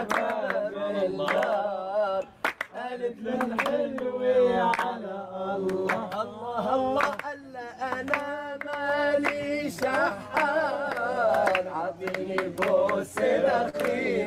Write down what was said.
باب الدار قالت له الحلو على الله الله الله قال أنا مالي شحن عطيني بوس الاخير